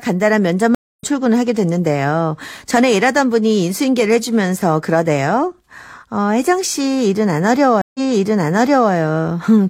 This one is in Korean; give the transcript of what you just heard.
간단한 면접만 출근을 하게 됐는데요. 전에 일하던 분이 인수인계를 해주면서 그러대요. 어, 혜정 씨 일은 안 어려워요.